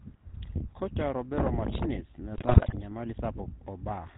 Kocha Roberto Martinez meta enyamali sapuk o baa.